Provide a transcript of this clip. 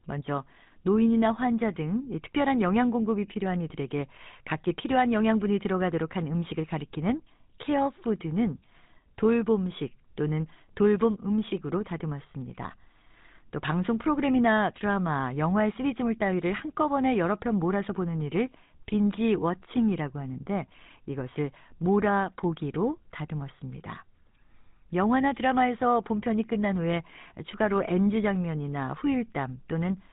먼저 노인이나 환자 등 특별한 영양 공급이 필요한 이들에게 각기 필요한 영양분이 들어가도록 한 음식을 가리키는 케어 푸드는 돌봄식 또는 돌봄 음식으로 다듬었습니다. 또 방송 프로그램이나 드라마, 영화의 시리즈물 따위를 한꺼번에 여러 편 몰아서 보는 일을 빈지 워칭이라고 하는데 이것을 몰아보기로 다듬었습니다. 영화나 드라마에서 본편이 끝난 후에 추가로 NG 장면이나 후일담 또는